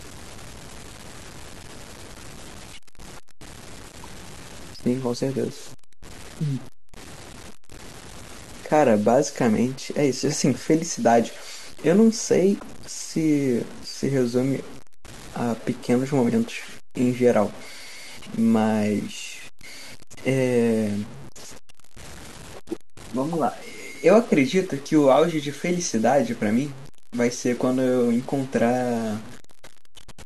Sim, com certeza. Cara, basicamente é isso. Assim, felicidade. Eu não sei se se resume a pequenos momentos em geral, mas é, vamos lá. Eu acredito que o auge de felicidade pra mim vai ser quando eu encontrar